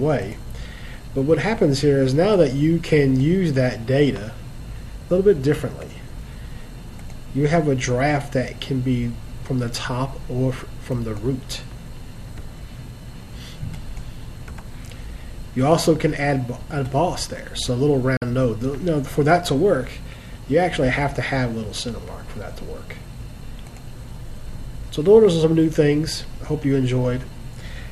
way. But what happens here is now that you can use that data a little bit differently. You have a draft that can be from the top or from the root. You also can add a boss there, so a little round node. The, you know, for that to work, you actually have to have little center mark for that to work. So those are some new things. I hope you enjoyed.